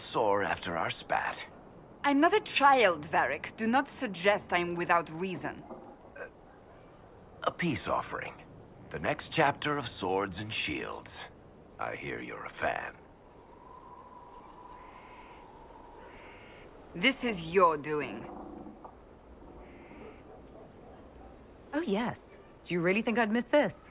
sore after our spat. I'm not a child, Varric. Do not suggest I'm without reason. Uh, a peace offering. The next chapter of Swords and Shields. I hear you're a fan. This is your doing. Oh yes. Do you really think I'd miss this?